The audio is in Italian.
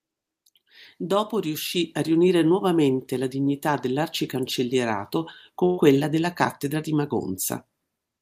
Dopo riuscì a riunire nuovamente la dignità dell'arcicancellierato con quella della cattedra di Magonza.